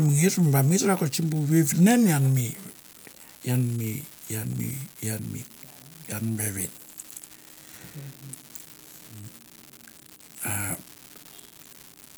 vavamger sen mi vavamger ta rakot simbu vevnen ian me, ian mi ian mi ian mi ian mi vevin